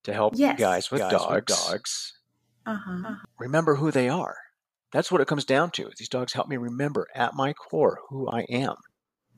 to help yes. guys with dogs. Uh huh. Remember who they are. That's what it comes down to. These dogs help me remember at my core who I am.